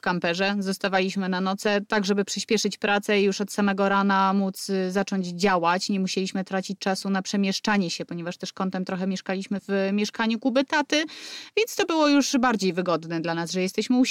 kamperze, zostawaliśmy na noce, tak żeby przyspieszyć pracę i już od samego rana móc y, zacząć działać. Nie musieliśmy tracić czasu na przemieszczanie się, ponieważ też kątem trochę mieszkaliśmy w mieszkaniu Kuby taty, więc to było już bardziej wygodne dla nas, że jesteśmy u